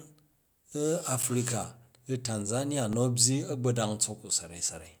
africa, tanzania nu̱ a̱ byyi a̱gbodang ntsok u̱ sarai sarai,